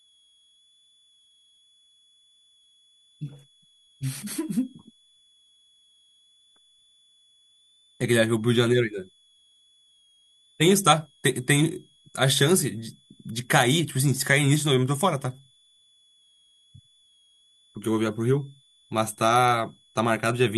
É que ele acha que é o Rio de Janeiro ainda. Tem isso, tá? Tem, tem a chance de, de cair, tipo assim, se cair nisso, não, eu tô fora, tá? porque eu vou viajar pro Rio. Mas tá, tá marcado dia